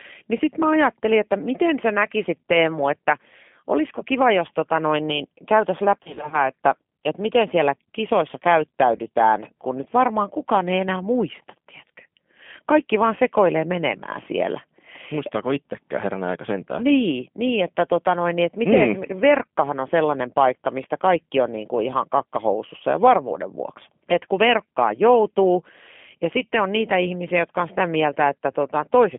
Niin sitten mä ajattelin, että miten sä näkisit Teemu, että olisiko kiva, jos tota noin, niin käytäs läpi vähän, että, että miten siellä kisoissa käyttäydytään, kun nyt varmaan kukaan ei enää muista, tiedätkö? Kaikki vaan sekoilee menemään siellä – Muistaako itsekään herranen aika sentään? Niin, niin että, tota noin, niin, että miten mm. verkkahan on sellainen paikka, mistä kaikki on niin kuin ihan kakkahousussa ja varmuuden vuoksi. Et kun verkkaa joutuu ja sitten on niitä ihmisiä, jotka on sitä mieltä, että tota, toiset